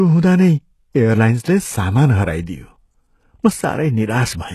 हँदा नै एयरलाइन्सले सामान हराइदियो। म साह्रै निराश भएँ।